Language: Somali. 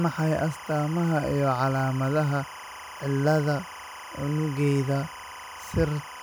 maxay astaamaha iyo calaamadaha cillada unugyada Sertoli